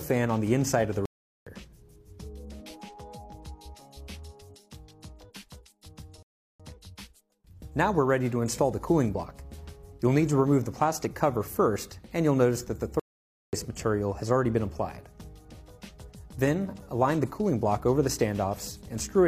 fan on the inside of the Now we're ready to install the cooling block. You'll need to remove the plastic cover first, and you'll notice that the thermal interface material has already been applied. Then, align the cooling block over the standoffs and screw